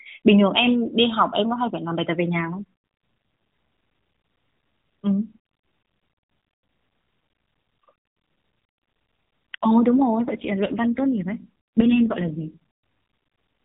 bình thường em đi học em có hay phải làm bài tập về nhà không ừ. Ồ đúng rồi, bọn chị là luận văn tốt nghiệp ấy. Bên em gọi là gì?